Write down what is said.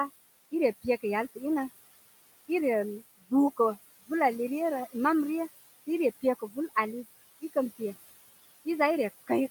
i re pe kə' yaltə i nə i re gbukə vul ali re rə mam ryə sə i re pe kə' vul ali, i kən pe i za i re kəy